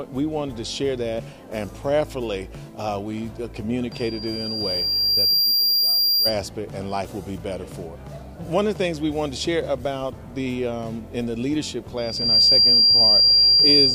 we wanted to share that, and prayerfully, uh, we communicated it in a way that the people of God would grasp it and life will be better for it. One of the things we wanted to share about the um, in the leadership class in our second part is